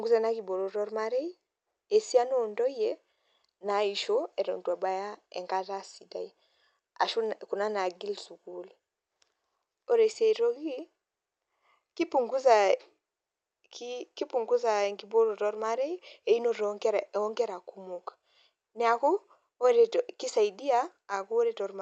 punguza ena kibooroto ormarei esiana oo ntoyie naisho eton enkataa sidai ashuu kuna naagil sukul ore sii aiytoki kei punguza enkibooroto ormarei einoto oo nkera kumok neeku ore keisaidia aaku ore